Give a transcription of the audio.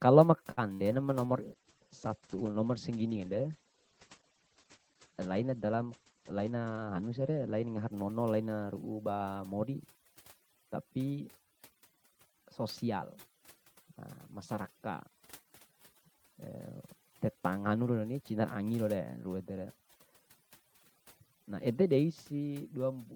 Klo makande manomor satu momor sanggini edere, laina dalam, laina hanusiare laina ngahara nono laina ru'u ba mori tapi sosial masyaraka, (tetang hanu rauni cinara angi raure ru'u edere. Na ede deisi duap